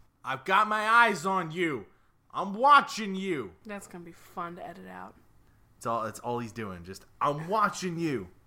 I've got my eyes on you. I'm watching you. That's gonna be fun to edit out. It's all that's all he's doing. Just I'm watching you.